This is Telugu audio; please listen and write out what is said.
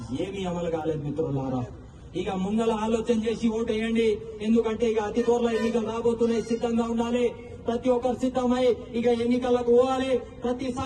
ఏమీ అమలు కాలేదు మిత్రులారా ఇక ముందల ఆలోచన చేసి ఓటేయండి ఎందుకంటే ఇక అతి త్వరలో ఎన్నికలు రాబోతున్నాయి సిద్ధంగా ఉండాలి ప్రతి ఒక్కరు సిద్ధమై ఇక ఎన్నికలకు పోవాలి ప్రతిసారి